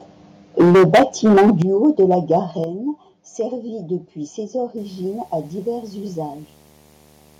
Le bâtiment du Haut de la Garenne, servit depuis ses origines à divers usages.